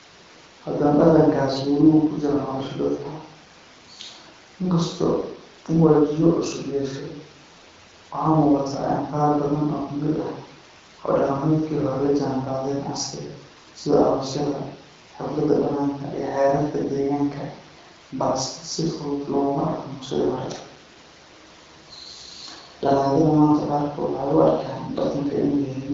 in kasto uu wajiyo cusub yeeshe hada si fudud looguma daqmo, dalinyarada waxeey u arkaan